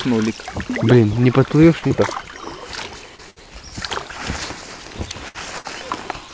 Блин, не подплывешь никак?